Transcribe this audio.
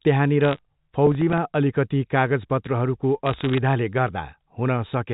त्यहाँनिर फौजीमा अलिकति कागजपत्रहरूको असुविधाले गर्दा हुन सकेन।